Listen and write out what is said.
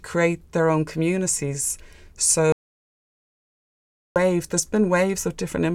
create their own communities. So, waves. There's been waves of different